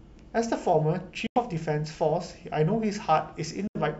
as the former chief of defence force I know his heart is in right